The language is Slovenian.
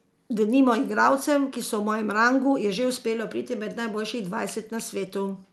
Denimo igralcem, ki so v mojem rangu, je že uspelo priti med najboljših dvajset na svetu.